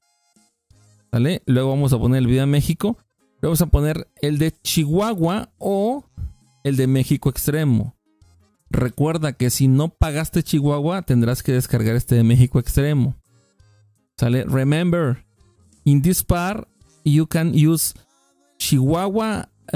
Luego vamos a poner el Vida México. Luego vamos a poner el de Chihuahua o el de México Extremo. Recuerda que si no pagaste Chihuahua, tendrás que descargar este de México Extremo. Sale, remember, in this part, you can use Chihuahua